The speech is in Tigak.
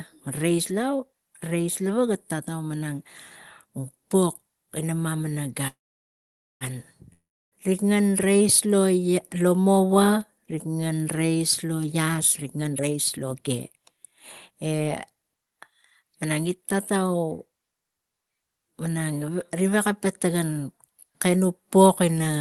reis nau reis lava i malang pok gi mamana gan rik ngen reis lomoua, rik ngen reis loge e malang gi tatau malang ga veko kam ta kana kantu pokina